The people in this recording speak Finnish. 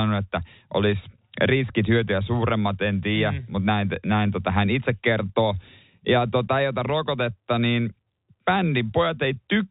sanonut, että olisi riskit, hyötyä suuremmat, en tiedä, mm. mutta näin, näin tota, hän itse kertoo. Ja tota, ei ota rokotetta, niin bändin, pojat ei